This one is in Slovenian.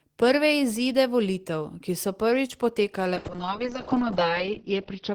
Prve izide volitev, ki so prvič potekale po novi zakonodaji, je